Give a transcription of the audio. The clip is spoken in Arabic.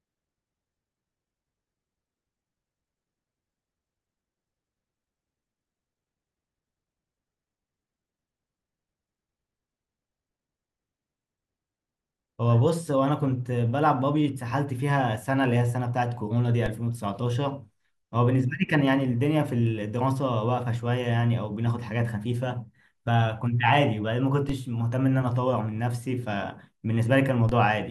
هو بص هو انا كنت بلعب بابجي اتسحلت فيها سنه اللي هي السنه بتاعت كورونا دي 2019 هو بالنسبه لي كان يعني الدنيا في الدراسه واقفه شويه يعني او بناخد حاجات خفيفه فكنت عادي وبعدين ما كنتش مهتم ان انا اطور من نفسي فبالنسبه لي كان الموضوع عادي